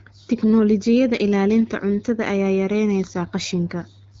Tignoolajiyada ilaalinta cuntada ayaa yaraynaysa qashinka.